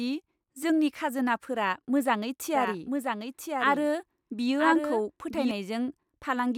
जोंनि खाजोनाफोरा मोजाङै थियारि, आरो बियो आंखौ फोथायनायजों फालांगिखौ